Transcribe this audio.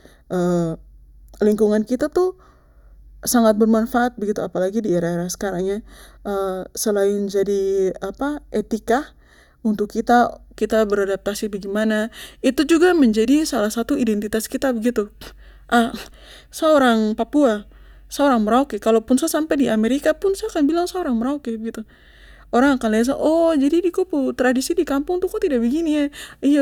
lingkungan kita tuh sangat bermanfaat begitu apalagi di era era skarang ee selain jadi apa etika untuk kita kita beradaptasi bagaimana itu juga menjadi salah satu identitas kita begitu ah sa orang papua sa orang merauke kalopun sa sampe di amerikapun sa akan bilang sa orang merauke begitu orang akan liat sa oh jadi ini kop tradisi di kampung tuh ko tidak begini eh iyo